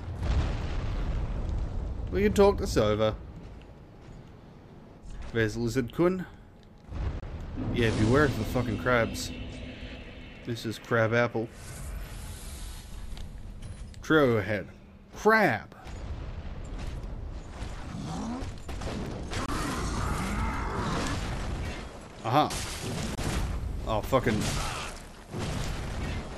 We can talk this over. There's Lizard Kun. Yeah, beware of the fucking crabs. This is crab apple. Arrowhead. Crab. Uh-huh. Oh, fucking...